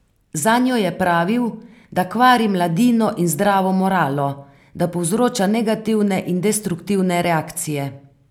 Zanjo je pravil, da kvari mladino in zdravo moralo, da povzroča negativne in destruktivne reakcije.